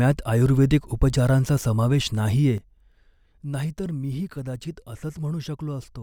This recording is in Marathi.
आयुर्वेदिक उपचारांचा समावेश नाहीये, नाहीतर मीही कदाचित असंच म्हणू शकलो असतो.